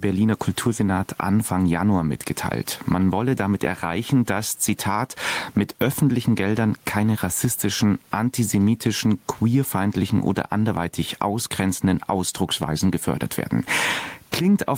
Berliner Kultursenat Anfang Januar mitgeteilt. Man wolle damit erreichen, dass, Zitat, mit öffentlichen Geldern keine rassistischen, antisemitischen, queerfeindlichen oder anderweitig ausgrenzenden Ausdrucksweisen gefördert werden. Klingt auf